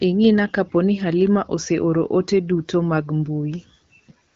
ing'ina kaponi Halima ose oro ote dutomag mbui